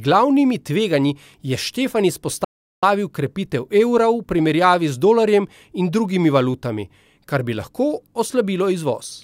glavnimi tveganji je Štefan izpostavil krepitev evra v primerjavi z dolarjem in drugimi valutami, kar bi lahko oslabilo izvoz.